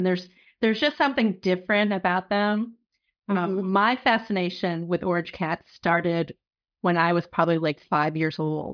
and there's there's just something different about them. Um, mm-hmm. Um, my fascination with orange cats started when I was probably like five years old.